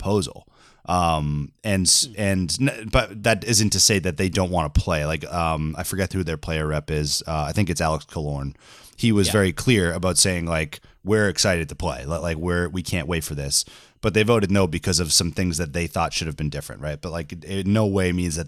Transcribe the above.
proposal. Um, and hmm. and but that isn't to say that they don't want to play. Like um, I forget who their player rep is. Uh, I think it's Alex Killorn. He was yeah. very clear about saying like we're excited to play. Like we're we can't wait for this. But they voted no because of some things that they thought should have been different, right? But like, no way means that